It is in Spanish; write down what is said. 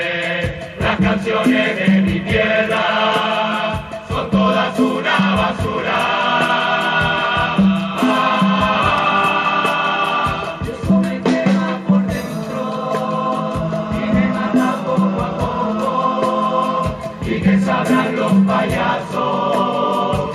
las canciones de mi tierra. los payasos,